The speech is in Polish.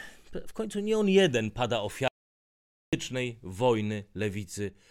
w końcu nie on jeden pada ofiarą systematycznej wojny lewicy